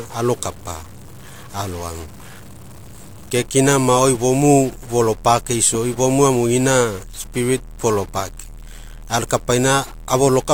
alokapa aloagu. Ke kinamao ifomu folopakeiso, ifomu emu inner spirit folopake kapaina afolokapa